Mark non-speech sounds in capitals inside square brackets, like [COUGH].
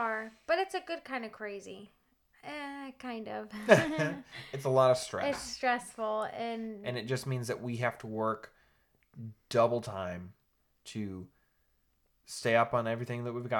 are but it's a good kind of crazy Eh, kind of. [LAUGHS] it's a lot of [LAUGHS] stress. It's stressful and and it just means that we have to work double time to stay up on everything that we've got